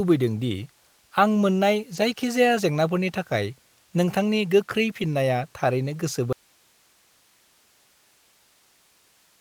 लुबैदों दि आं मोन्नाय जायखिजाया जेंनाफोरनि थाखाय नोंथांनि गोख्रै फिननाया थारैनो गोसो दैथायनाया